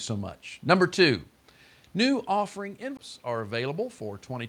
so much. Number two, new offering envelopes are available for 2023,